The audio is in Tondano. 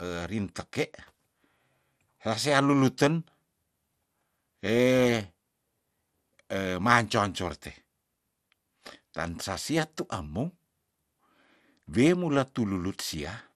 rinteke rasea luluten ema anco- ancor te tansa sia tua amou wemula tululut sia